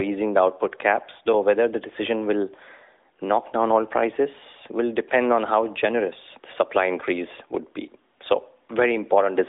easing the output caps, though whether the decision will knock down oil prices will depend on how generous the supply increase would be. So, very important